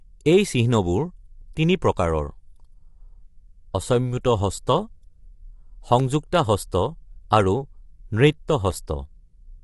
এই চিহ্নবোৰ তিনি প্ৰকাৰৰ: অসম্যুত হস্ত, সংযুক্তা হস্ত আৰু নৃত্ত হস্ত।